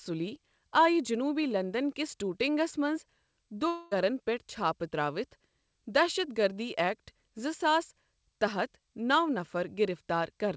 سُلی، آیہ جٔنوٗبی لنٛدن کِس ٹوٗٹِنٛگس منٛز دۄن گَھرن پیٚٹھ چھاپہٕ ترٛٲوِتھ ، دہشت گردی ایٚکٹ زٕ ساسس تحت نَو نَفر گِرِفتار کرنہٕ